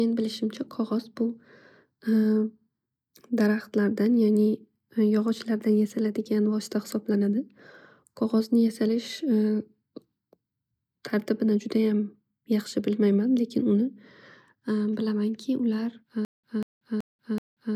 men bilishimcha qog'oz bu daraxtlardan yani yog'ochlardan yasaladigan vosita hisoblanadi. Qog'ozni yasalish tartibini judayam yaxshi bilmayman lekin uni bilamanki ular xildagi